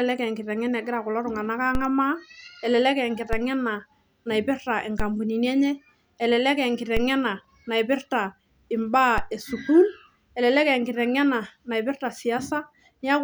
elelek aa enkitengena egira kulo tunganak angamaa, elelek aa enkitengena naipirta nkampunini enye, Ashu naipirta baa e sukuul aashu enkae toki ake.